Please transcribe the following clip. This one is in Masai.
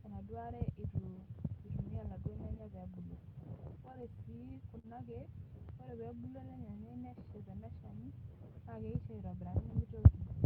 enaduo are eitu eitumiyia laduo nyanya pee ebulu. Ore sii Kuna keek, ore pee ebulu ele nyanyai neshep ena shani, naa keisho aitobiraki nimitoki